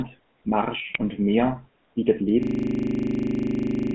Marsch und Meer bietet Lebensraum